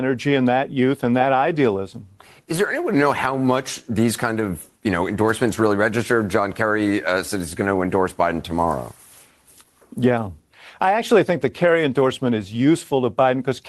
energy and that youth and that idealism. Is there anyone know how much these kind of you know endorsements really register? John Kerry uh, said he's going to endorse Biden tomorrow. Yeah. I actually think the Kerry endorsement is useful to Biden because